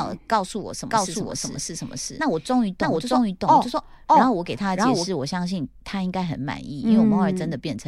告诉我什么事什么事？那我终于懂，我就说哦，然后我给他的解释，我相信他应该很满意，因为我们后来真的变成